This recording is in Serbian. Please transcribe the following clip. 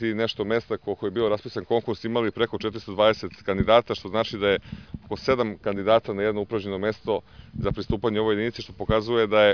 i nešto mesta koliko je bio raspisan konkurs imali preko 420 kandidata, što znači da je oko 7 kandidata na jedno upražnjeno mesto za pristupanje ovoj jedinici, što pokazuje da je